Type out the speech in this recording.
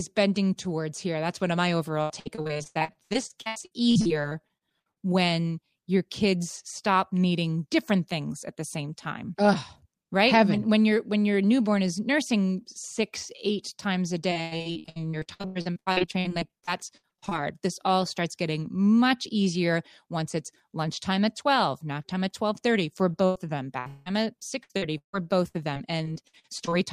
is bending towards here. That's one of my overall takeaways that this gets easier when your kids stop needing different things at the same time. Ugh right Heaven. When, when your when your newborn is nursing six eight times a day and your toddler isn't potty trained like that's hard this all starts getting much easier once it's lunchtime at 12 nap time at 12.30 for both of them bath time at 6.30 for both of them and story